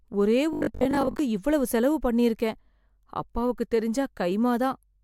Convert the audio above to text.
ஒரே ஒரு பேனாவுக்கு இவ்வளவு செலவு பண்ணியிருக்கேன். அப்பாவுக்குத் தெரிஞ்சா கைமா தான்.